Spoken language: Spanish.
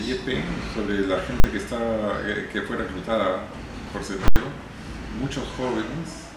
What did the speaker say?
IEP sobre la gente que, está, eh, que fue reclutada por Cetero, muchos jóvenes